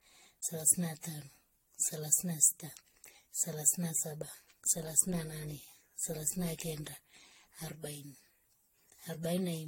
selasini na tano. selasini na saba. selasini na nane. selasini na kenda. arobaini. arobini na